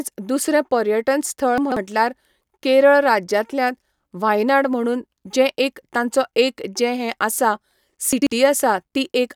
दुसरें पर्यटन स्थळ म्हटल्यार केरळ राज्यांतल्यात 'व्हायनआड' म्हणून जें एक तांचो एक जें हें आसा, सिटी आसा ती एक